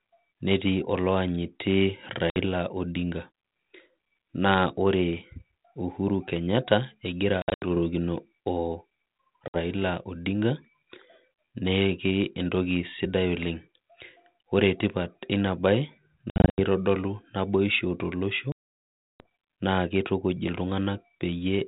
netii oloanyiti raila odinga na ore uhuru kenyata egira airorokino raila odinga na entoki sida oleng ore tipata enabae na kitadolu tipat olosho na kitikuj ltunganak